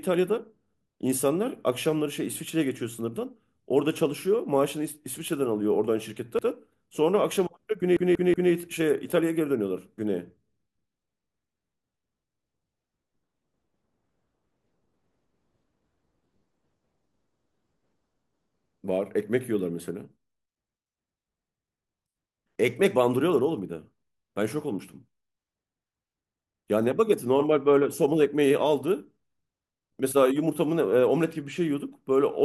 İtalya'da insanlar akşamları şey İsviçre'ye geçiyor sınırdan. Orada çalışıyor, maaşını İs- İsviçre'den alıyor oradan şirkette. Sonra akşam oluyor, Güney şey İtalya'ya geri dönüyorlar güneye. Var, ekmek yiyorlar mesela. Ekmek bandırıyorlar oğlum bir de. Ben şok olmuştum. Ya ne bageti? Normal böyle somun ekmeği aldı. Mesela yumurtamın e, omlet gibi bir şey yiyorduk. Böyle